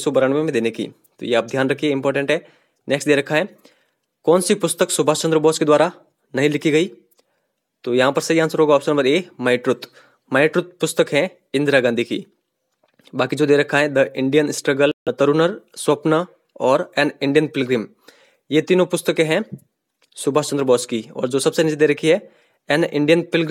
में देने की तो ये आप ध्यान रखिए इंपॉर्टेंट है नेक्स्ट दे रखा है कौन सी पुस्तक सुभाष चंद्र बोस के द्वारा नहीं लिखी गई तो यहां पर सही आंसर होगा ऑप्शन नंबर ए माइट्रुत माइट्रुत पुस्तक है इंदिरा गांधी की बाकी जो दे रखा है द इंडियन स्ट्रगल तरुणर स्वप्न और एन इंडियन पिलग्रिम ये तीनों पुस्तकें हैं सुभाष चंद्र बोस की और जो सबसे नीचे दे रखी है एन इंडियन पिलग्रिम